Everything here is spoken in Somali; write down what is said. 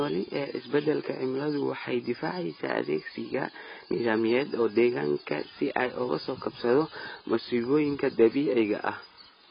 noole ee isbedelka cimiladu waxay daciifisaa adkeysiga nidaamyada deegaanka si ay uga soo kabato masiibooyinka dabiiciga ah.